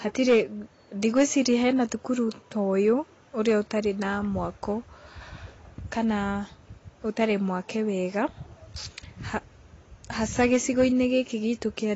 hatirĩ, ndigwĩciria hena thukuru ta ũyũ ũrĩa ũtarĩ na mwako kana ũtari mwake wega, haca gĩcigo-inĩ gikĩ gitũ kĩa